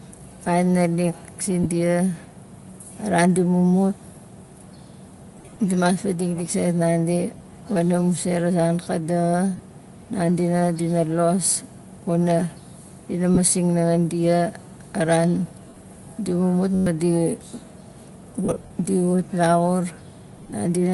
akana naalik sindia a ran di mumut dimas fadikdik sait nandi wana mu sera zan ka daxa nandi hanga dina los kuna dina masing nanga dia aran di mumut ma di wu- di wut laxur nandi nanga